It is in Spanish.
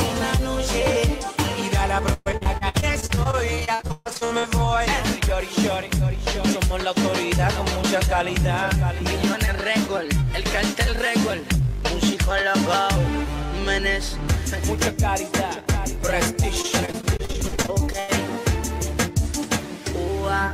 una noche. Y la aprovecha que aquí estoy y a tu acción me voy. Shorty, shorty, shorty, Somos la autoridad con mucha calidad. Millones récord, el cartel récord. Un psicólogo, menes. Mucha calidad, prestige. prestige. Ok. Ua,